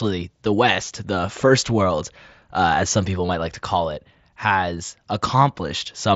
the West, the first world, uh, as some people might like to call it, has accomplished. Some